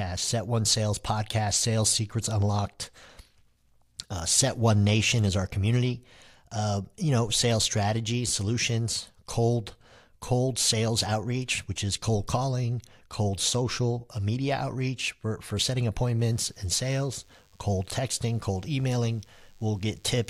Set One Sales podcast, Sales Secrets Unlocked. Uh, Set One Nation is our community. Uh, you know, sales strategy, solutions, cold cold sales outreach, which is cold calling, cold social uh, media outreach for, for setting appointments and sales, cold texting, cold emailing. We'll get tips,